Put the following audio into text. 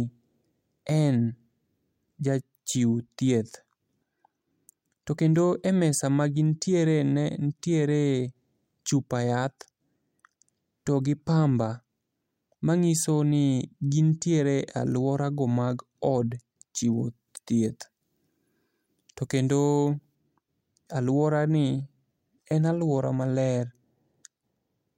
en jachiw thieth, to kendo e mesa magintiere nitiere chupa yath to gi pamba. Manyiso ni gintiere e alworago mag od chiwo thieth, to kendo alworani en alwora maler.